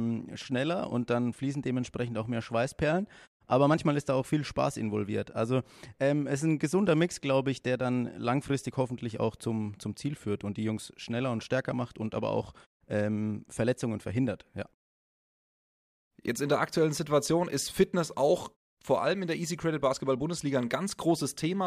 ähm, schneller und dann fließen dementsprechend auch mehr Schweißperlen. Aber manchmal ist da auch viel Spaß involviert. Also ähm, es ist ein gesunder Mix, glaube ich, der dann langfristig hoffentlich auch zum, zum Ziel führt und die Jungs schneller und stärker macht und aber auch ähm, Verletzungen verhindert. Ja. Jetzt in der aktuellen Situation ist Fitness auch vor allem in der Easy Credit Basketball Bundesliga ein ganz großes Thema,